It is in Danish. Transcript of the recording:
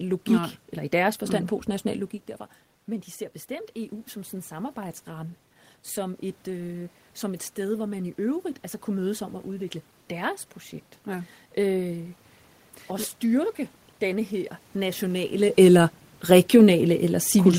logik, Nej. eller i deres forstand mm. postnational logik derfra, men de ser bestemt EU som sådan en samarbejdsramme, som et, øh, som et sted, hvor man i øvrigt altså kunne mødes om at udvikle deres projekt. Ja. Øh, og styrke denne her nationale eller regionale eller